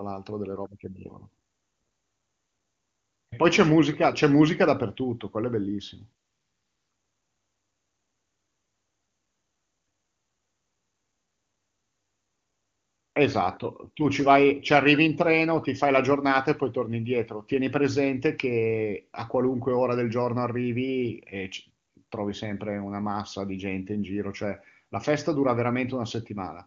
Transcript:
l'altro, delle robe che bevono. E poi c'è musica, c'è musica dappertutto, quello è bellissimo. Esatto, tu ci vai, ci arrivi in treno, ti fai la giornata e poi torni indietro. Tieni presente che a qualunque ora del giorno arrivi e ci- trovi sempre una massa di gente in giro, cioè la festa dura veramente una settimana,